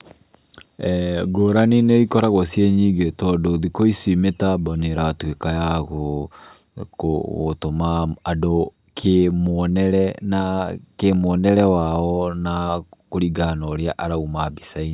Ngũrani nĩikoragwo ciĩ nyingĩ tondũ thikũ ici mĩtambo nĩĩratuĩka yagũ kũtũma andũ kĩmwonere na wao na kũringana na ũrĩa arauma mbica-inĩ